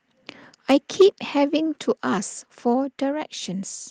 I keep having to ask for directions